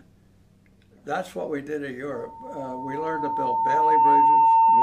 that's what we did in Europe. Uh, we learned to build bailey bridges,